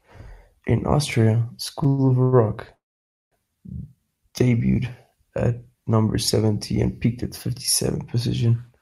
In Austria, "School of Rock" debuted at number seventy and peaked at fifty-seven position.